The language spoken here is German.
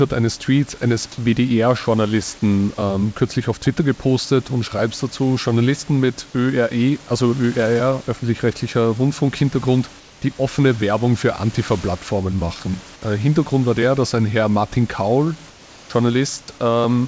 eines Tweets eines WDR-Journalisten ähm, kürzlich auf Twitter gepostet und schreibst dazu, Journalisten mit ÖRE, also ÖRR, öffentlich-rechtlicher Rundfunk-Hintergrund, die offene Werbung für Antifa-Plattformen machen. Äh, Hintergrund war der, dass ein Herr Martin Kaul, Journalist, ähm,